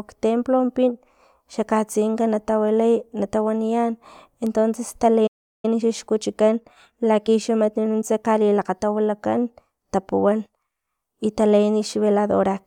ktemplo pin, xa katseyenka na tawilay natawaniyan entonces taleen xa xchuchukan laki mat nuntsa kalilakgatawilakan tapuwan i taleen xvelarorakan